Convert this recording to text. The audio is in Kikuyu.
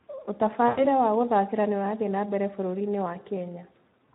Ũtabarĩre wa gũthakĩra nĩ ũrathiĩ na mbere bũrũri-inĩ wa Kenya.